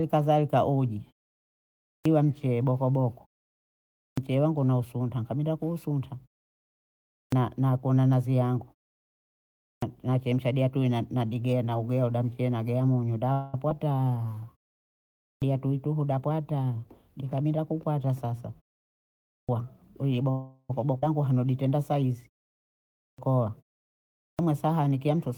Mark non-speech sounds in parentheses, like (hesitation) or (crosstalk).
halikadhalika uji, uji wa mcheye bokoboko, mcheye wangu nahusunta, nikabinda kuhusunta na- nakuna nazi yangu (hesitation) na- nachemsha dia tui (hesitation) na- nadigea na uga huda mcheye nagea munyu dapwataa, dia tui tuhu dapwata, dikabinda kupwata sasa nakauwa uyi bokoboko dangu hano ditenda saizi nadiokoa, mwe sahani kiya mtu